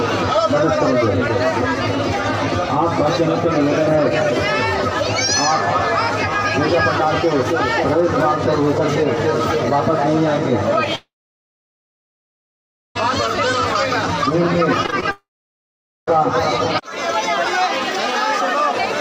मदद करेंगे आप बच्चों से निवेदन है आप पूजा पटाल के प्रवेश द्वार से होकर के वापस नहीं आएंगे अपने का